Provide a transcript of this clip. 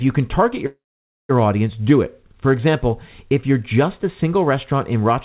you can target your audience, do it. For example, if you're just a single restaurant in